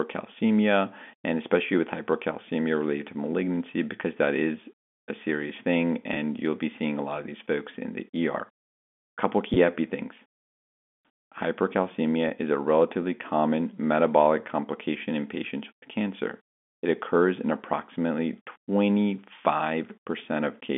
hypercalcemia and especially with hypercalcemia related to malignancy because that is a serious thing and you'll be seeing a lot of these folks in the ER. Couple key epi things hypercalcemia is a relatively common metabolic complication in patients with cancer. It occurs in approximately 25% of